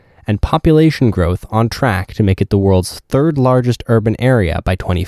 and population growth on track to make it the world's third largest urban area by